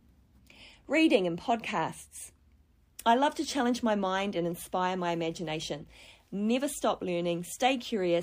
Reading and podcasts. I love to challenge my mind and inspire my imagination. Never stop learning, stay curious,